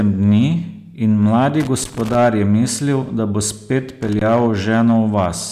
dni in mladi gospodar je mislil, da bo spet peljal ženo v vas.